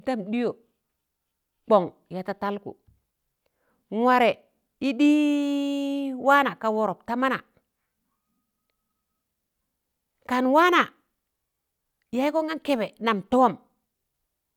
ntam dịyọm kọn yaa da talgụ. Nwarẹ ị ɗịị wa na ka wọrọp ta mana kan waana yaịgọn gan kẹbẹ nam tọọm